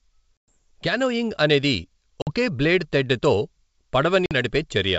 Canoeing అనేది ఒకే blade తెడ్డే తో పడవని నడిపే చర్య.